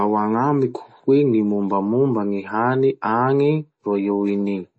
agnamiko hoe gny mombamomba gny hany agny Royaume-Uni?